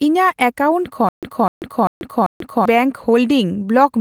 ᱤᱧᱟᱜ ᱮᱠᱟᱣᱩᱱᱴ ᱠᱷᱚᱱ bank holding block